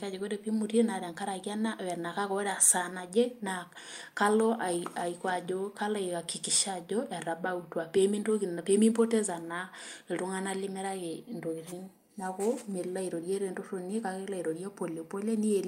kake tenimutie tenakaraki ena we ena kake ore tesaa naje kalo aiakikisha ajo etabautwa pee mipoteza naa iltunganak limiraki ntokiting. neeku milo airorie tentoroti kake ilo airorie polepole